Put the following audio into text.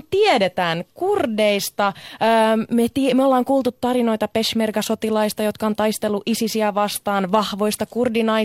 tiedetään kurdeista? Ähm, me, tie, me ollaan kuultu tarinoita Peshmerga-sotilaista, jotka on taistellut isisiä vastaan, vahvoista kurdinaisista,